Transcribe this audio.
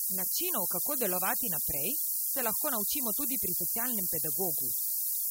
Načinov, kako delovati naprej, se lahko naučimo tudi pri socialnem pedagogu.